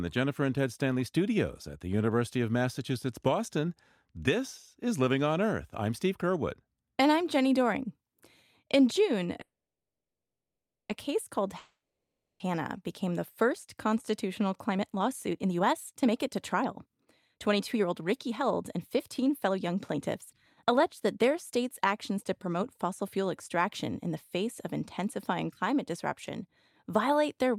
the Jennifer and Ted Stanley studios at the University of Massachusetts Boston, this is Living on Earth. I'm Steve Curwood. And I'm Jenni Doering. In June, a case called Montana became the first constitutional climate lawsuit in the U.S. to make it to trial. 22 year old Rikki Held and 15 fellow young plaintiffs alleged that their state's actions to promote fossil fuel extraction in the face of intensifying climate disruption violate their